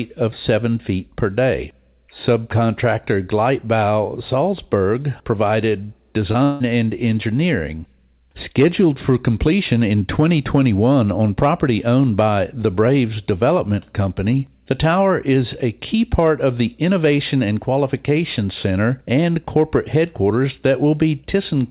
of 7 feet per day. Subcontractor Gleitbau Salzburg provided design and engineering scheduled for completion in 2021 on property owned by the Braves Development Company. The tower is a key part of the Innovation and Qualification Center and corporate headquarters that will be ThyssenKrupp's